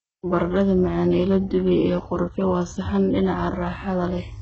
Baradhada macaan ee la dubay ee qorfe waa saxan dhinaca raaxada leh.